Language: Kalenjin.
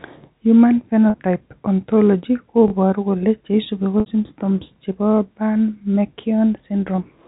Human phenotype ontology koboru kole cheisubi ko symptoms chebo burn mckeown syndrome